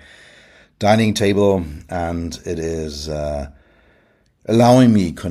dining table, and it is uh, allowing me